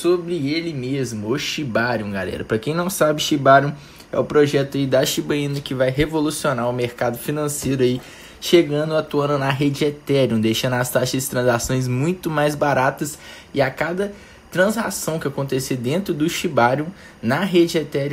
sobre ele mesmo, o Shibarium, galera. Para quem não sabe, Shibarium é o projeto aí da Shiba Inu que vai revolucionar o mercado financeiro aí, chegando atuando na rede Ethereum, deixando as taxas de transações muito mais baratas e a cada transação que acontecer dentro do Shibarium na rede Ethereum